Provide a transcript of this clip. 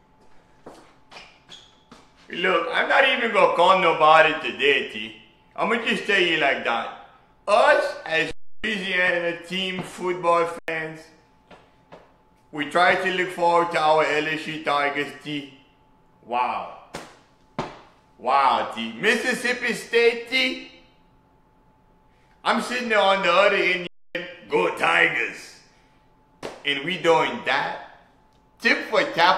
Look, I'm not even gonna call nobody today, deity. I'm gonna just tell you like that. Us as Louisiana team football fans, we try to look forward to our LSU Tigers, T. Wow. Wow, T. Mississippi State, T. I'm sitting there on the other end yelling, Go Tigers! And we doing that? Tip for tap